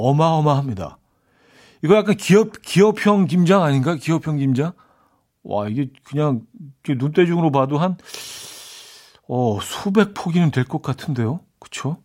어마어마합니다. 이거 약간 기업, 기업형 김장 아닌가? 기업형 김장? 와, 이게 그냥 눈대중으로 봐도 한, 어, 수백 포기는 될 것 같은데요. 그쵸?